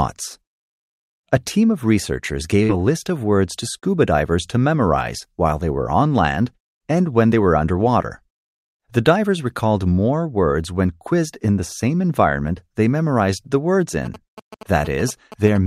Thoughts A team of researchers gave a list of words to scuba divers to memorize while they were on land and when they were underwater. The divers recalled more words when quizzed in the same environment they memorized the words in. That is, their memory